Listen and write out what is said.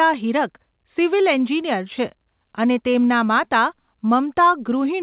હીરક civil engineer છે અને તેમના માતા મમતા ગૃહિણી